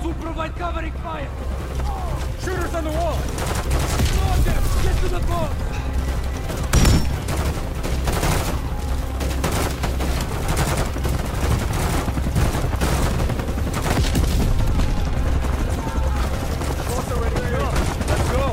will provide covering